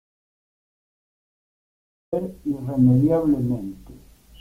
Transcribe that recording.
romper irremediablemente.